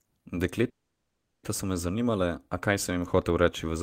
Dekleta so me zanimala, a kaj sem jim hotel reči v